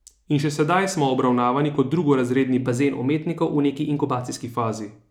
In še sedaj smo obravnavani kot drugorazredni bazen umetnikov v neki inkubacijski fazi.